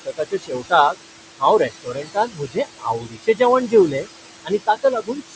सप्तकाच्या शेवटाक हांव रेस्टॉरंटांत म्हजें आवडीचें जेवण जेवलें आनी ताका लागून